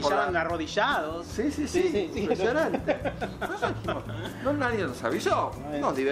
maquillaban arrodillados. Sí, sí, sí. sí, impresionante. no, nadie nos avisó. Eh. Nos